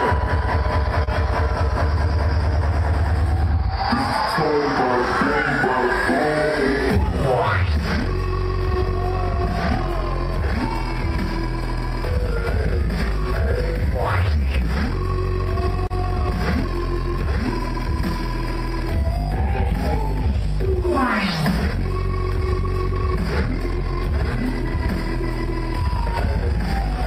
Música